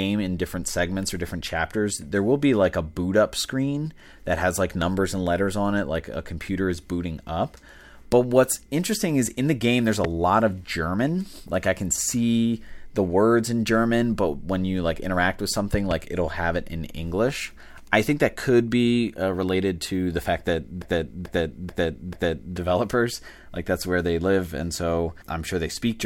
game in different segments or different chapters, there will be like a boot up screen that has like numbers and letters on it, like a computer is booting up but what's interesting is in the game, there's a lot of German. Like I can see the words in German, but when you like interact with something, like it'll have it in English. I think that could be uh, related to the fact that developers, like that's where they live, and so I'm sure they speak